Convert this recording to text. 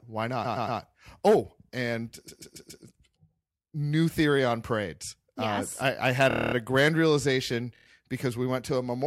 why not? Oh, and new theory on parades. Uh, yes. Uh, I, I, had a grand realization because we went to a Memorial